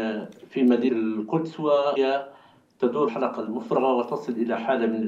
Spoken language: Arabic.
آه، في مدينة القدس وهي تدور الحلقة المفرغة وتصل إلى حالة من